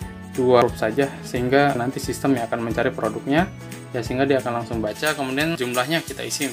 dua huruf saja sehingga nanti sistem yang akan mencari produknya ya sehingga dia akan langsung baca kemudian jumlahnya kita isi